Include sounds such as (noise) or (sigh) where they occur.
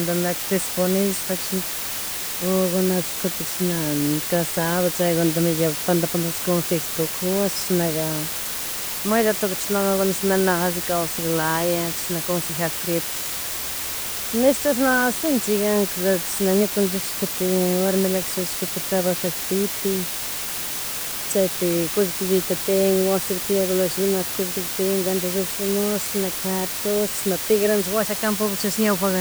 tandanak disponeshpa chishna (noise) wawakunash, kutin chishna kasado chaykunata medio panda, panda consejash tukush chashnaka. May ratoka chashnalado nishpa mana alli kawsay laya chishna consejakucripish (noise) nesh chashna sinchi kan, kuti chishna ñukanchipish kutin (hesitation) warmilakashash kutin trabajakpitik (noise) chaytik kullkisito tian (unintelligible) wasi tiyagulapish imatik kullkika tianga nish llukllish mashna katush chishan tigranchik washa campopi cashash ñawpaka